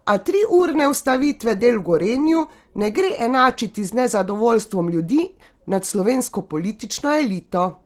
A triurne ustavitve del v Gorenju ne gre enačiti z nezadovoljstvom ljudi nad slovensko politično elito.